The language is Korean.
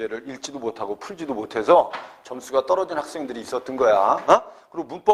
문제를 읽지도 못하고 풀지도 못해서 점수가 떨어진 학생들이 있었던 거야. 어? 그리고 문법은